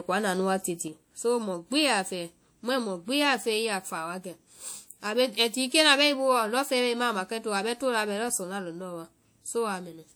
aikuana nu wa tete. so mɔ gbi ya fɛɛ, mɔi mɔɔ gbi ya a fɛɛ a ya fáa na wa, ai ti keŋ na bɛɛ i booɔ, lɔŋfeŋɛ bɛɛ i ma a ma kae to, a bɛ tolaa bɛ lɔ sɔna lɔndɔɛ wa, so aa mɛ nu.